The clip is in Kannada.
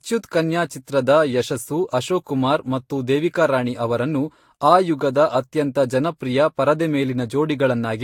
ಅಚ್ಯುತ್ ಕನ್ಯಾ ಚಿತ್ರದ ಯಶಸ್ಸು ಅಶೋಕ್ ಕುಮಾರ್ ಮತ್ತು ದೇವಿಕಾ ರಾಣಿ ಅವರನ್ನು ಆ ಯುಗದ ಅತ್ಯಂತ ಜನಪ್ರಿಯ ಪರದೆ ಮೇಲಿನ ಜೋಡಿಗಳನ್ನಾಗಿ